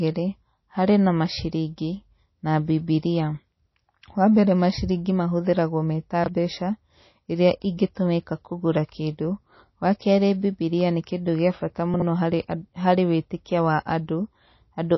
igĩrĩ, harĩ na maciringi, na bibilia .Wa mbere maciringi mahũthĩragwo me ta mbeca, ĩrĩa ingĩtũmĩka kũgũra kĩndũ, wa kerĩ bibilia nĩ kĩndũ gĩa bata mũno harĩ wĩtĩkia wa andũ, andũ